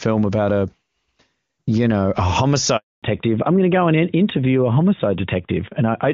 film about a you know, a homicide detective. I'm going to go and interview a homicide detective, and I, I,